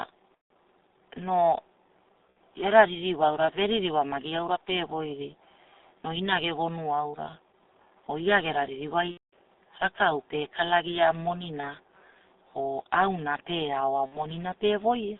noo, gera ririwa aura, veririmai gi aura pewoi ria, no inage wonu aura, oia gere ririwai, rakaau pekalagia monina, wo auna pe aoa monina pewoia.